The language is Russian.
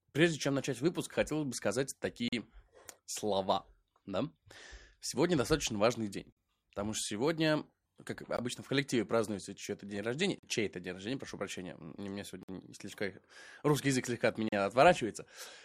Прежде чем начать выпуск, хотелось бы сказать такие слова. Да? Сегодня достаточно важный день, потому что сегодня, как обычно в коллективе празднуется чей-то день рождения, чей-то день рождения, прошу прощения, у меня сегодня слишком русский язык слегка от меня отворачивается,